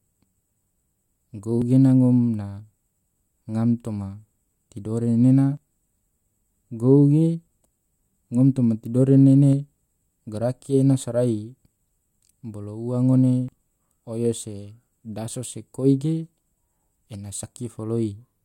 gohu gena ngom na ngam toma tidore nena, gohu ge ngom toma tidore nene garaki ena sorai. Bolo ua ngone oyo se daso se koi ge ena saki foloi.